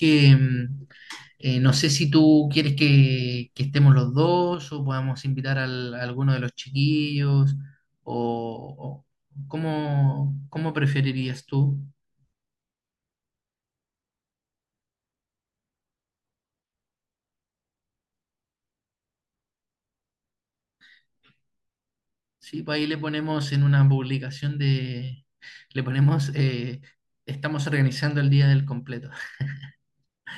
porque mm, eh, no sé si tú quieres que, que estemos los dos o podamos invitar al- a alguno de los chiquillos o, o cómo, cómo preferirías tú. Sí, pues ahí le ponemos en una publicación de... Le ponemos... eh, estamos organizando el día del completo.